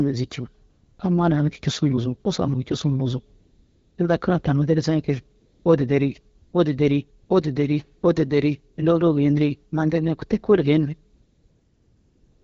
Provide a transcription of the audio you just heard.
numa na zîciŋ amma naa na kii cussu ru nuzig usura numa na kii cussu ru nuzug inta kara tami deere sakidu ôtu derii ôtu derii ôtu deri ôtu derii lôlo geeniri ma nteri te kôoli geenimmi